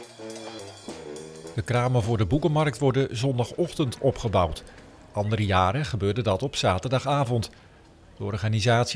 De kramen voor de boekenmarkt worden zondagochtend opgebouwd. Andere jaren gebeurde dat op zaterdagavond. De organisatie